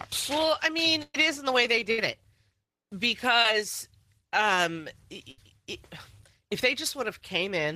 not. Well, I mean, it is isn't the way they did it because um, it, if they just would have came in,